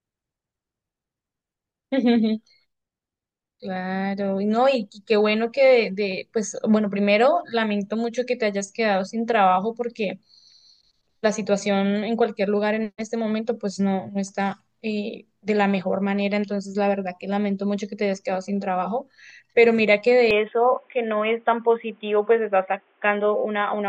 claro, y no, y qu- qué bueno que de, de, pues, bueno, primero lamento mucho que te hayas quedado sin trabajo porque la situación en cualquier lugar en este momento pues no, no está eh, de la mejor manera, entonces la verdad que lamento mucho que te hayas quedado sin trabajo, pero mira que de eso que no es tan positivo pues estás sacando una, una